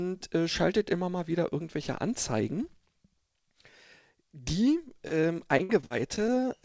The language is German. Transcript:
und äh, schaltet immer mal wieder irgendwelche Anzeigen die ähm, Eingeweihte